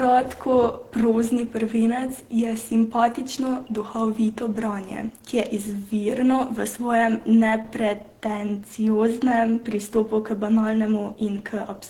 kratkoprozni prvenec je simpatično, duhovito branje, ki je izvirno v svojem nepretencioznem pristopu k banalnemu in k